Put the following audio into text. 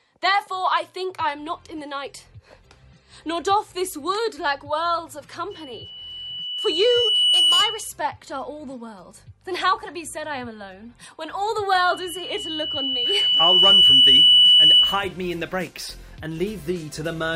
Therefore, I think I am not in the night, nor doth this wood lack worlds of company. For you, in my respect, are all the world. Then how can it be said I am alone, when all the world is here to look on me? I'll run from thee, and hide me in the brakes, and leave thee to the